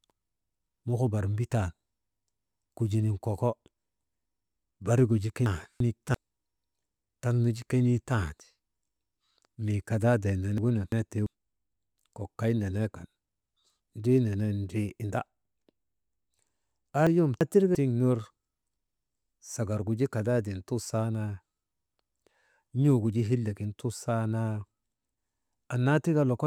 muhubar mbitan kujinin koko, barigu ju kenik tan taŋ nu ji kenii tan mii kadaadee nenee tigunun kok kay neneekan drinenee drii inda aa tirka yom tiŋ ner sagarguju kadaaden tusaanaa, n̰uguju kadaden tusanaa, annaa tika lokoy